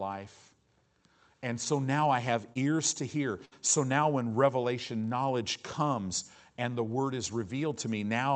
life. And so now I have ears to hear. So now, when revelation knowledge comes and the Word is revealed to me, now